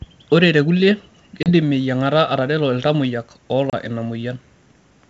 Ore tekulie, keidim eyiang'ata atareto iltamoyiak oota ina moyian.